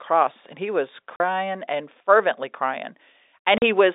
cross and he was crying and fervently crying. And he was